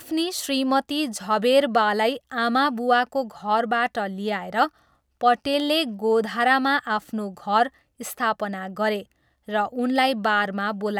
आफ्नी श्रीमती झभेरबालाई आमाबुवाको घरबाट ल्याएर, पटेलले गोधरामा आफ्नो घर स्थापना गरे र उनलाई बारमा